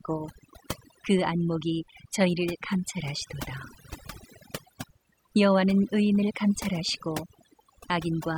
그 안목이 저희를 감찰하시도다. 여호와는 의인을 감찰하시고 악인과